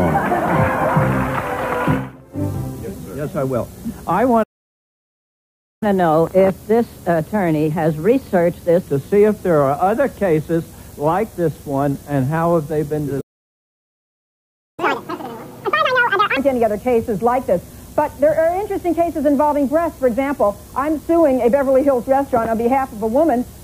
moment. Yes, I will. I want to know if this attorney has researched this to see if there are other cases like this one and how have they been decided. As far as I know, uh, there aren't any other cases like this. But there are interesting cases involving breasts. For example, I'm suing a Beverly Hills restaurant on behalf of a woman